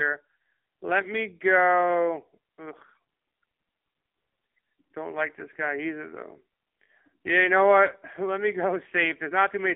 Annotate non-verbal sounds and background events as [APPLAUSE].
here. Let me go. Ugh. Don't like this guy either, though. Yeah, you know what? [LAUGHS] Let me go safe. There's not too many